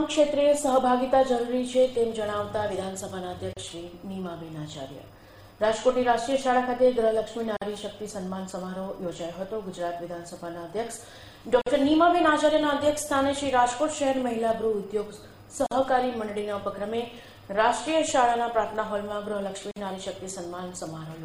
ક્ષેત્રે સહભાગિતા જરૂરી છે તેમ જણાવતા વિધાનસભાના અધ્યક્ષ શ્રી નીમાબેન આચાર્ય રાજકોટની રાષ્ટ્રીય શાળા ખાતે ગ્રહલક્ષ્મી નારી શક્તિ સન્માન સમારોહ યોજાયો હતો ગુજરાત વિધાનસભાના અધ્યક્ષ ડોક્ટર નીમાબેન આચાર્યના અધ્યક્ષ સ્થાને શ્રી રાજકોટ શહેર મહિલા ગૃહ ઉદ્યોગ સહકારી મંડળીના ઉપક્રમે રાષ્ટ્રીય શાળાના પ્રાર્થના હોલમાં ગ્રહલક્ષ્મી નારી શક્તિ સન્માન સમારોહ